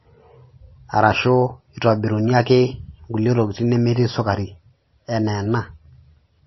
arashu itobiruni ake nkulie tokitin nemetii sukari enaa ena